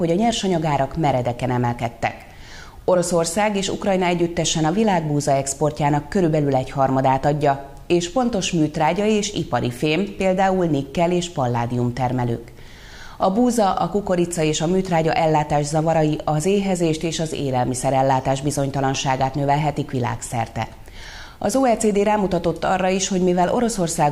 hogy a nyersanyagárak meredeken emelkedtek. Oroszország és Ukrajna együttesen a világbúza exportjának körülbelül egy harmadát adja, és pontos műtrágya és ipari fém, például nikkel és palládium termelők. A búza, a kukorica és a műtrágya ellátás zavarai az éhezést és az élelmiszerellátás bizonytalanságát növelhetik világszerte. Az OECD rámutatott arra is, hogy mivel Oroszország